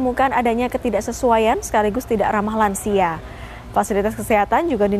ditemukan adanya ketidaksesuaian sekaligus tidak ramah lansia. Fasilitas kesehatan juga